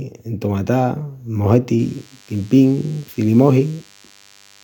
entomatá, mojeti, pin-pin, cilimoji.